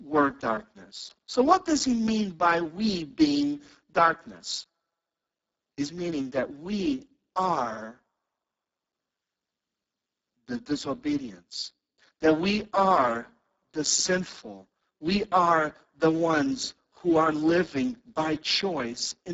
were darkness. So, what does he mean by we being darkness? He's meaning that we are the disobedience, that we are the sinful. We are the ones who are living by choice in